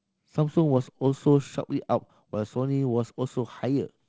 Samsung was also sharply up while Sony was also higher